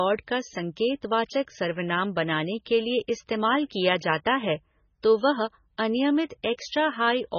का संकेतवाचक सर्वनाम बनाने के लिए इस्तेमाल किया जाता है, तो वह अनियमित एक्सट्रा हाई